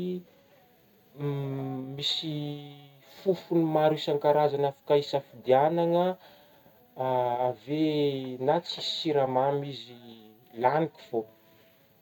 misy fofogny maro isan-karazagny afaka isafidianagna avy eo na tsisy siramamy izy lagniko fô.